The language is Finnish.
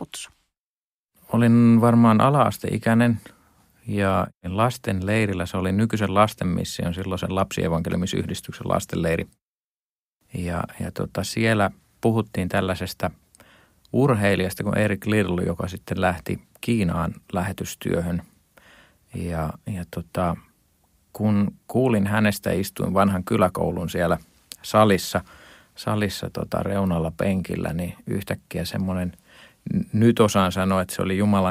Olin varmaan ala-asteikäinen ja lasten leirillä, se oli nykyisen lasten mission, silloisen lapsievankelimisyhdistyksen lastenleiri. Ja, ja tota, siellä puhuttiin tällaisesta urheilijasta kuin Erik Lidl, joka sitten lähti Kiinaan lähetystyöhön. Ja, ja tota, kun kuulin hänestä, istuin vanhan kyläkoulun siellä salissa, salissa tota reunalla penkillä, niin yhtäkkiä semmoinen, nyt osaan sanoa, että se oli Jumalan